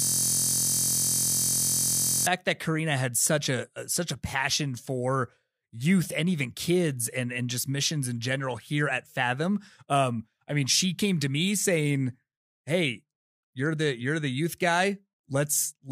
fact that Karina had such a uh, such a passion for youth and even kids and and just missions in general here at Fathom. Um, I mean, she came to me saying, "Hey, you're the you're the youth guy. Let's